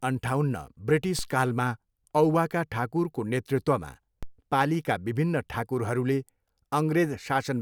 अन्ठाउन्न, ब्रिटिसकालमा, औवाका ठाकुरको नेतृत्वमा पालीका विभिन्न ठाकुरहरूले अङ्ग्रेज